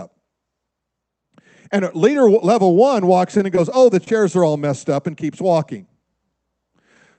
up. And leader level one walks in and goes, Oh, the chairs are all messed up, and keeps walking.